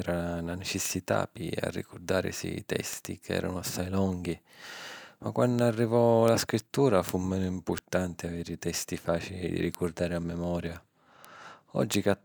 era na nicissità pi arricurdàrisi testi ca eranu assai longhi, ma quannu arrivò la scrittura, fu menu mpurtanti aviri testi facili di ricurdari a memoria. Oggi, ca